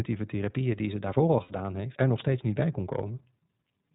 cognitieve therapieën die ze daarvoor al gedaan heeft, er nog steeds niet bij kon komen.